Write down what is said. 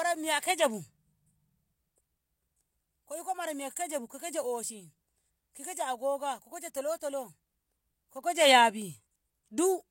mara miya kokajabu ko keja oshi, ko kaje agoga, talotalo, ko keje yabi du